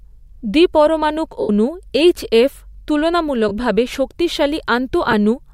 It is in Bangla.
দ্বিপরমাণুক অণু এইচএফ তুলনামূলকভাবে শক্তিশালী আন্তঃআণু